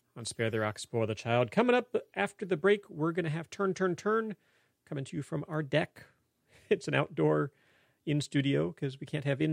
on Spare the Rock, Spoil the Child. Coming up after the break, we're going to have Turn, Turn, Turn coming to you from our deck. It's an outdoor in studio because we can't have